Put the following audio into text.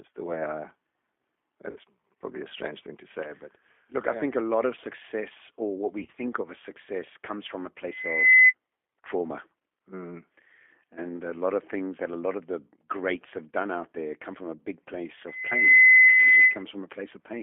just the way I. That's probably a strange thing to say, but look, yeah. I think a lot of success, or what we think of as success, comes from a place of trauma. Mm. And a lot of things that a lot of the greats have done out there come from a big place of pain. And he comes from a place of pain,